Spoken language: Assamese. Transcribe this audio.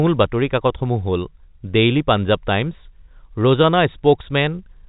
মূল বাতৰি কাকতসমূহ হ’ল Daily Punjab Times, Rozana Spokesman,